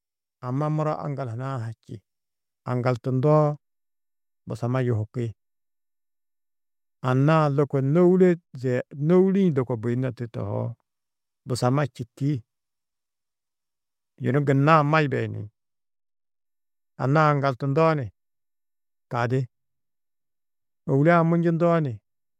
amma muro aŋgal hunã ha čî, aŋgaltundoo busamma yuhuki, anna-ã lôko nô ule zia nôwuli-ĩ buyunno tûrtu tohoo busamma čîti. Yunu gunna amma yibeyini, anna-ã aŋgaltundoo ni kadi, ôwule-ã munjundoo ni